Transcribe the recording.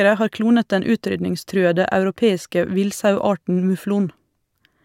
har klonet den utrydningstruede europeiske villsauarten muflon.